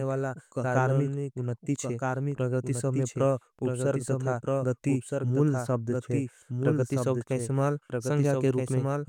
वाला कार्मिक। उनती छे प्रगती सब में प्र उपसर्ग तथा गती मूल सब्द छे। प्रगती सब्द का इसमाल